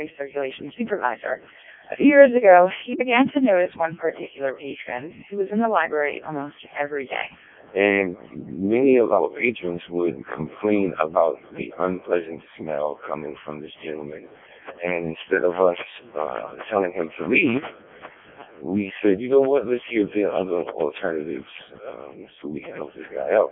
circulation supervisor. A few years ago, he began to notice one particular patron who was in the library almost every day. And many of our patrons would complain about the unpleasant smell coming from this gentleman. And instead of us uh, telling him to leave, we said, you know what, let's see if there are other alternatives um, so we can help this guy out.